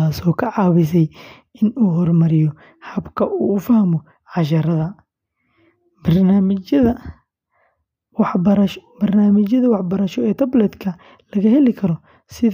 ka caawisa in uu horumariyo habka uu u fahmo casharrada. Barnaamijyada waxbarasho ee tablet-ka laga heli karo, sida